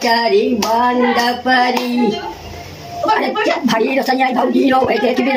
चारी बांध परी अरे भरी रसैया भौजी लो देख